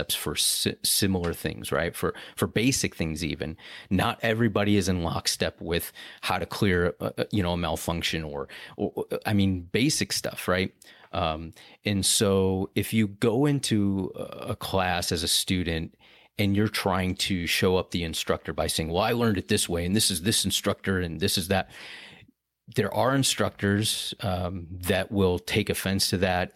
for si- similar things, right? For for basic things, even not everybody is in lockstep with how to clear, a, uh, uh, you know, a malfunction or, or I mean, basic stuff, right? Um, and so, if you go into a class as a student and you're trying to show up the instructor by saying, "Well, I learned it this way, and this is this instructor, and this is that." there are instructors um, that will take offense to that